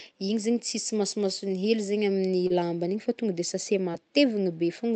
igny zegny tsisy masomasony hely zegny amin'ny lambany igny fa tonga de sase matevina be fôgna